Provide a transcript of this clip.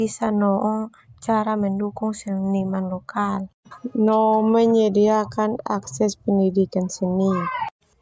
bisa no cara mendukung seniman lokal no menyediakan akses pendidikan seni.